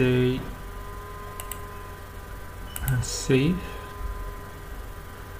say and uh, save